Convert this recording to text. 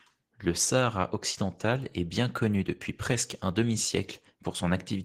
Le Sahara occidental est bien connu depuis presque un demi-siècle pour son activité